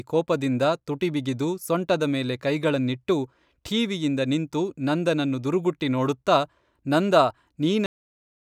ಕೋಪದಿಂದ ತುಟಿ ಬಿಗಿದು ಸೊಂಟದ ಮೇಲೆ ಕೈಗಳನ್ನಿಟ್ಟು ಠೀವಿಯಿಂದ ನಿಂತು ನಂದನನ್ನು ದುರುಗುಟ್ಟಿ ನೋಡುತ್ತ ನಂದಾ ನೀನಲ್ಲಿ